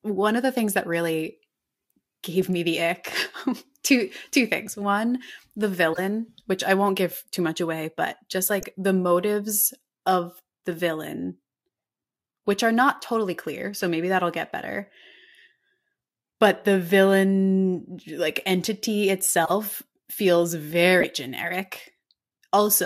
one of the things that really gave me the ick two two things one the villain which i won't give too much away but just like the motives of the villain which are not totally clear so maybe that'll get better but the villain like entity itself feels very generic